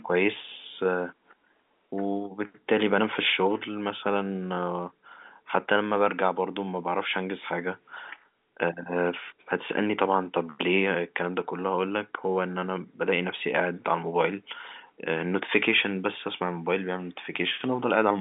كويس آه وبالتالي بنام في الشغل مثلا آه حتى لما برجع برضو ما بعرفش أنجز حاجة آه، هتسألني طبعا طب ليه الكلام ده كله هقول لك هو ان انا بلاقي نفسي قاعد على الموبايل نوتيفيكيشن بس اسمع الموبايل بيعمل نوتيفيكيشن افضل قاعد على